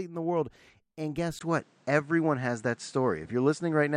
in the world. And guess what? Everyone has that story. If you're listening right